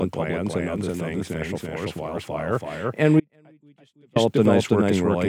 on public lands and other things, national forest, wildfire, and we developed a nice working